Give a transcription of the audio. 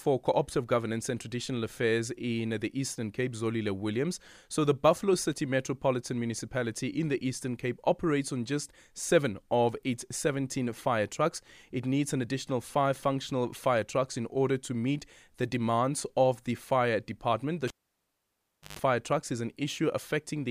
for Cooperative Governance and Traditional Affairs in the Eastern Cape, Zolile Williams. So, the Buffalo City Metropolitan Municipality in the Eastern Cape operates on just seven of its 17 fire trucks. It needs an additional five functional fire trucks in order to meet the demands of the fire department. The fire trucks is an issue affecting the